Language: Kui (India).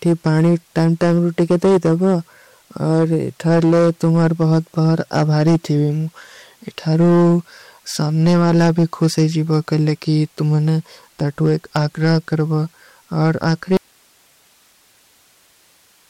ଥୀ ପାନୀ time time ରୁଟେ କେ ଦୈଗେ ତବ ଔର ଇଥାରଲେ ତୁମ୍ହାର ବହୁତ ବହୁତ ଆଭାରୀ ଥୀ ଵିମୁଂ ଇଥାରୂ ସାମନେ ଵାଲା ଭୀ ଖୁସେଜୀ ବଗଲେ କୀ ତୁମନେ ତାଟୂ ଏକ ଆଗରା କରବା ଔର ଆଖରୀ